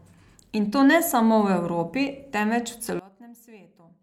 In to ne samo v Evropi, temveč v celotnem svetu.